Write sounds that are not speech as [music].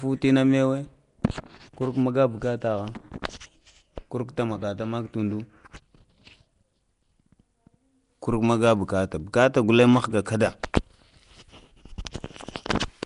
futina ɓewe, [noise] kurkwa mgaputan bugatagha kanawa magatama udu kurmaga bakata, bakata kalen mhga kada, [noise]